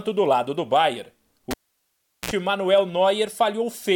do lado do Bayern, o Manuel Neuer falhou